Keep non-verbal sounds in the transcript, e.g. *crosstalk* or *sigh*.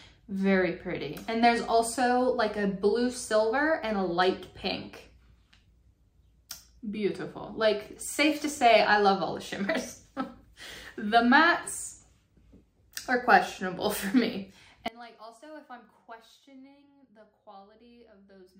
very pretty. And there's also like a blue silver and a light pink. Beautiful. Like safe to say, I love all the shimmers. *laughs* the mattes are questionable *laughs* for me. And like also if I'm questioning the quality of those